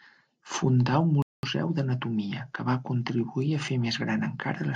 Fundà un Museu d'Anatomia, que va contribuir a fer més gran encara